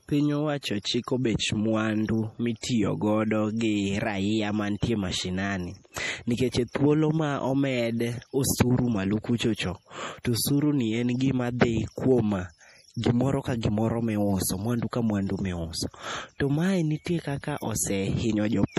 Piny owacho chiko bech mwandu mitiyo godo gi raia mantie mashinani nikech thuolo ma ome osuru malo kucho cho tosuru ni en gima dhi kuom gimoro ka gimoro miuso mwandu ka mwandu miuso .To ma ntie kakose inyo